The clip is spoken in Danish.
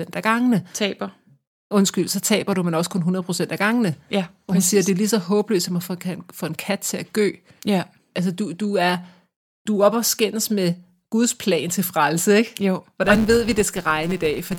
af gangene. Taber. Undskyld, så taber du, men også kun 100% af gangene. Ja, præcis. Og hun siger, det er lige så håbløst, som at få, få en kat til at gø. Ja. Altså, du, du er du er op og skændes med Guds plan til frelse, ikke? Jo. Hvordan ved vi, det skal regne i dag? Fordi